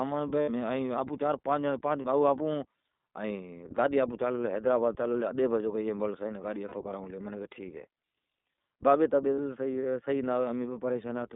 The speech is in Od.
سامان بھی ہے۔ اپون چار پانچ بھائو ھون۔ مین کیلی آپون حیدرآباد اڈیم چالون لی اٹھوس گاڈی کرانی آئون لی۔ بابی جی طبعیت صحیح نا ھوی۔ امین پریشان۔ امین اٹھو